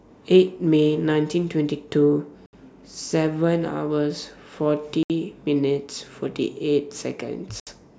eight May nineteen twenty two seven hours forty minutes forty eight Seconds